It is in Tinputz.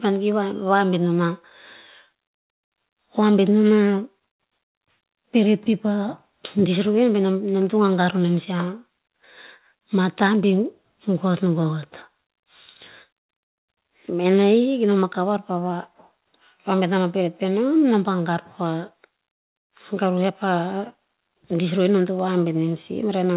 kipah no ki va- vabet non a vabet non a peret pi pah dis ru'en be nom- nom to gagaruh sia ma tah viu gotgot. Me nei kinom a kavakava, pa vabet ama peret penom, nom pah garuh a- garuh a pah dis ru'en nom to vabet nem sih maren a